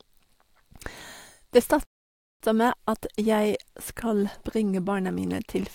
Det starter med at jeg skal bringe barna mine til